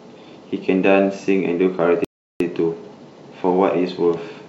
he can dance sing and do karate too for what it's worth